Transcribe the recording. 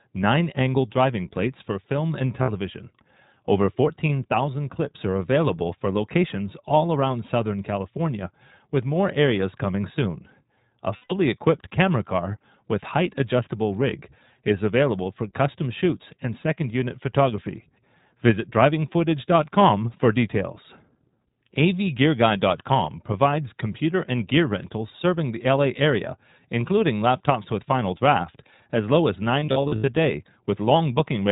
nine angle driving plates for film and television. Over 14,000 clips are available for locations all around Southern California, with more areas coming soon. A fully equipped camera car with height adjustable rig is available for custom shoots and second unit photography. Visit drivingfootage.com for details. Avgearguide.com provides computer and gear rentals serving the LA area, including laptops with Final Draft, as low as $9 a day, with long booking